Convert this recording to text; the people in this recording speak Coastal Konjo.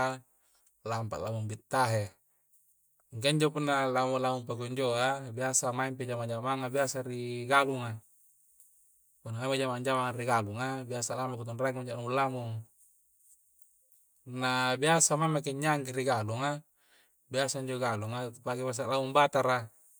lampa lamung bittahe. mingka injo punna lamu-lamung pakunjoa biasa maengpi jamang-jamang ri galunga punna maeng jama-jamang ri gallunga biasa lamu kutondrangi jarung lamung na biasa maeng maki nyangkere ri galunga biasa injo galunga palagi masa raung bakara,